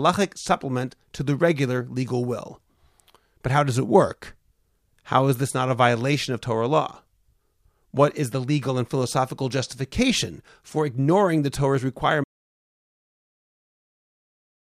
halachic supplement to the regular legal will. But how does it work? How is this not a violation of Torah law? What is the legal and philosophical justification for ignoring the Torah's requirements